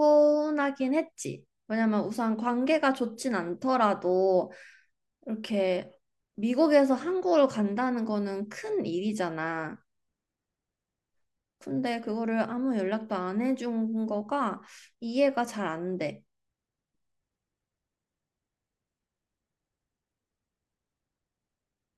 서운하긴 했지. 왜냐면 우선 관계가 좋진 않더라도 이렇게 미국에서 한국으로 간다는 거는 큰 일이잖아. 근데 그거를 아무 연락도 안 해준 거가 이해가 잘 안 돼.